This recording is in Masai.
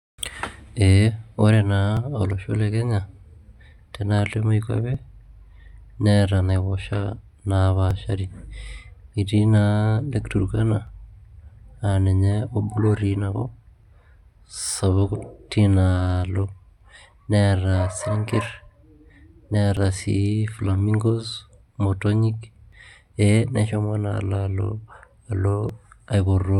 Ee ore naa olosho le kenya tenaaalo emoikwape neeta enaiposha naapashari etii naa Lake Turkana naa ninye obo lotii ina kop sapuk tinaalo neeta singirr neeta sii flamingoes imotonyik ee neshomo naa alo aipotoo